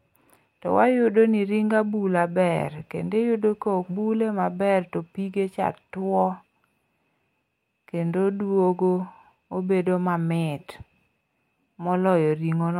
To wayudo ni ring abula ber kendo iyudo kobule maber to pige cha tuo kendo oduogo obedo mamit moloyo ring'o